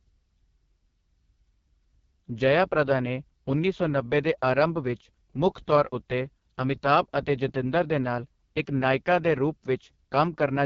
ਜਯਾ ਪ੍ਰਦਾ ਨੇ ਉੱਨੀ ਸੌ ਨੱਬੇ ਦੇ ਅਰੰਭ ਵਿੱਚ ਮੁੱਖ ਤੌਰ ਉੱਤੇ ਅਮਿਤਾਭ ਅਤੇ ਜਤਿੰਦਰ ਦੇ ਨਾਲ ਇੱਕ ਨਾਇਕਾ ਦੇ ਰੂਪ ਵਿੱਚ ਕੰਮ ਕਰਨਾ